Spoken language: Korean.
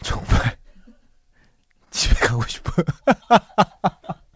정말 집에 가고 싶어요.